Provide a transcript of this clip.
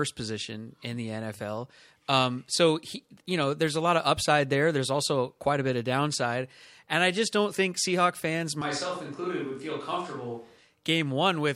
position in the NFL. Um, so he, you know, there's a lot of upside there. There's also quite a bit of downside, and I just don't think Seahawk fans, myself included, would feel comfortable game one with